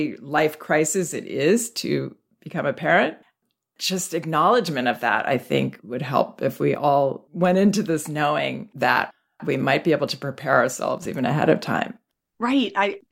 life crisis it is to become a parent. Just acknowledgement of that, I think, would help if we all went into this knowing that we might be able to prepare ourselves even ahead of time. Right. I,